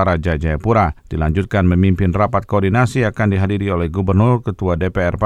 Raja Jayapura. Dilanjutkan memimpin rapat koordinasi akan dihadiri oleh Gubernur, Ketua DPR